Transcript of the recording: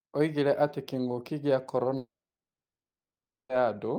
Oigire atĩ kĩng'ũki gĩa korona ya andũ,